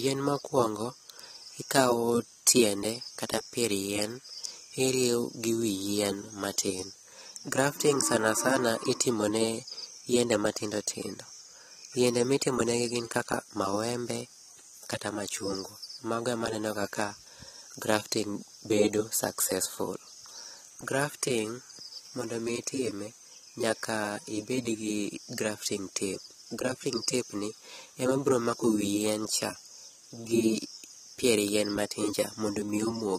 Yien mokuongo ikaw tiende kata pier yien iriwo gi wii yien matin. Grafting sana sana itimone yiende matindo tindo. Yiende mitimo ne gin kaka mawembe kata machungwa. Mago ema aneno ka sana sana bedo successful. Grafting, mondo mii itime nyaka ibed gi grafting tape, grafting tape ni ema biro mako wii yien cha gi pier yien matin cha mondo mi omoki